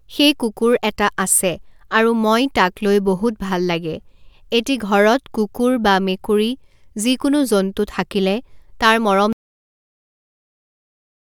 সেই কুকুৰ এটা আছে আৰু মই তাক লৈ বহুত ভাল লাগে এটি ঘৰত কুকুৰ বা মেকুৰী যিকোনো জন্তু থাকিলে তাৰ মৰমটোৱে বহুত